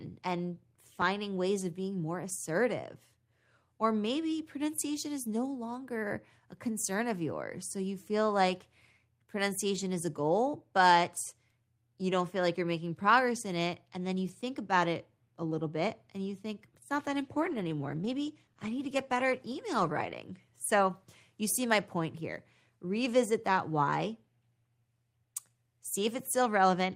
and finding ways of being more assertive. Or maybe pronunciation is no longer a concern of yours. So you feel like pronunciation is a goal, but you don't feel like you're making progress in it. And then you think about it a little bit and you think it's not that important anymore. Maybe I need to get better at email writing. So you see my point here. Revisit that why, see if it's still relevant,